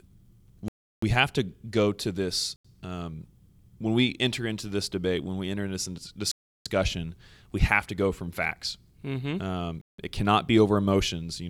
we have to go to this um, when we enter into this debate, when we enter into this discussion, we have to go from facts. Mm-hmm. Um, it cannot be over emotions. You